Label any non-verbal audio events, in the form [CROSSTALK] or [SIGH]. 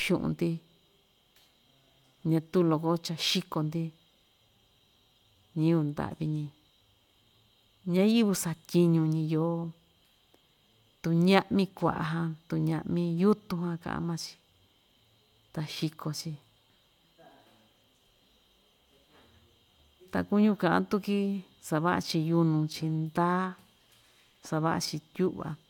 xuꞌun‑di, ñatuu loko cha xiko‑ndi, ñiyɨvɨ ndaꞌvi‑ñi, ñayɨvɨ satyiñu ñiiyoo tuñaꞌami kuaꞌahan tuñaꞌami yutunhan kaꞌan maa‑chi ta xiko‑chi [NOISE] ta kuñu kaꞌa tuki savaꞌa‑chi yunu‑chi, ndaa savaꞌa‑chi tyuꞌva